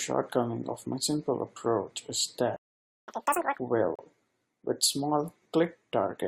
shortcoming of my simple approach is that it doesn't work well with small click targets.